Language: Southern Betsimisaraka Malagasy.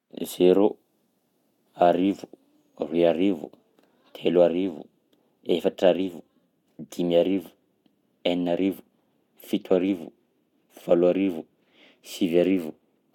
Zéro, arivo, roy arivo, telo arivo, efatra arivo, dimy arivo, enina arivo, fito arivo, valo arivo, sivy arivo,